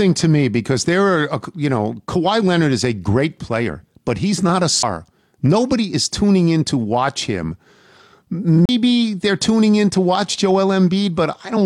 to me because there are, a, uh, you know, Kawhi Leonard is a great player, but he's not a star. Nobody is tuning in to watch him. Maybe they're tuning in to watch Joel Embiid, but I don't